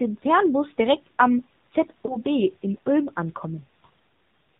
dem Fernbus direkt am ZOB in Ulm ankommen.